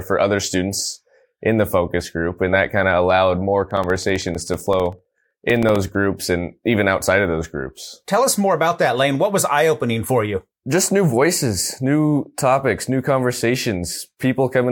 for other students in the focus group, and that kind of allowed more conversations to flow in those groups and even outside of those groups. Tell us more about that, Lane. What was eye opening for you? Just new voices, new topics, new conversations, people coming